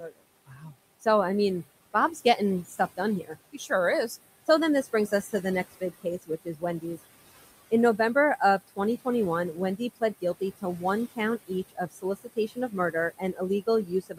murder. Wow. So, I mean, Bob's getting stuff done here. He sure is. So then this brings us to the next big case, which is Wendy's. In November of 2021, Wendy pled guilty to one count each of solicitation of murder and illegal use of a